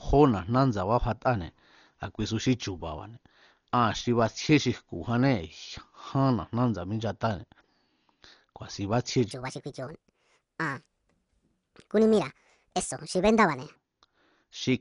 na̱jna ndsa̱aba fatáne̱ a kuisu xí chu̱ba̱ba̱ne̱ aa̱n xi batsjíé xi jku̱janee̱ jyan na̱jná ndsa̱a mínchatáne̱ ku̱a̱sin bátsjíechu̱ba̱ xi kui kioo̱ne̱ aa̱n kúnímíra̱ eso̱ xi bendába̱ne̱ xi